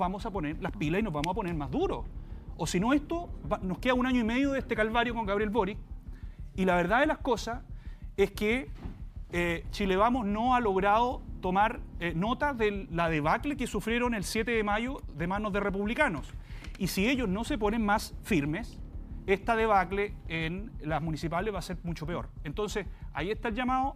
vamos a poner las pilas y nos vamos a poner más duros. O si no, esto nos queda un año y medio de este calvario con Gabriel Boric. Y la verdad de las cosas es que eh, Chile Vamos no ha logrado tomar eh, nota de la debacle que sufrieron el 7 de mayo de manos de republicanos. Y si ellos no se ponen más firmes, esta debacle en las municipales va a ser mucho peor. Entonces, ahí está el llamado